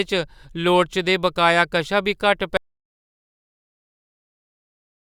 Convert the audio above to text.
च लोड़चदे बकाए कशा बी घट्ट